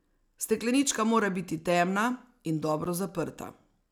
Steklenička mora biti temna in dobro zaprta.